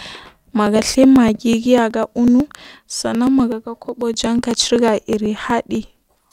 aga itly maggigin aga unu sannan maaga ga kobojen ga citirga iyi hadi